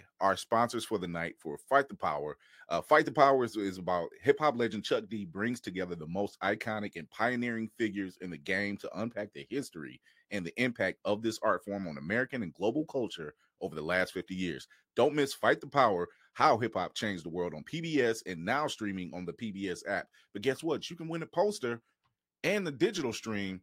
our sponsors for the night for Fight the Power. Uh, Fight the Power is, is about hip hop legend Chuck D brings together the most iconic and pioneering figures in the game to unpack the history and the impact of this art form on American and global culture over the last 50 years. Don't miss Fight the Power, How Hip Hop Changed the World on PBS and now streaming on the PBS app. But guess what? You can win a poster and the digital stream